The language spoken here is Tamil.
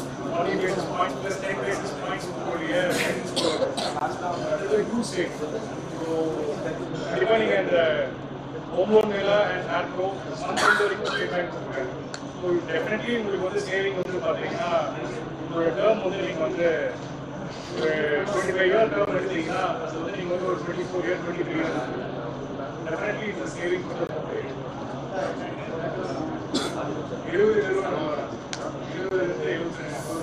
40 basis points plus 10 basis points for year for two states. So depending on the home loan villa and ARCO, sometimes the recovery bank so definitely உங்களுக்கு வந்து சேவிங் வந்து பார்த்தீங்கன்னா உங்களோட டேர்ம் வந்து நீங்கள் வந்து ஒரு டுவெண்ட்டி ஃபைவ் இயர் டேர்ம் எடுத்தீங்கன்னா அது வந்து நீங்கள் வந்து ஒரு twenty four year twenty three year definitely இந்த சேவிங் வந்து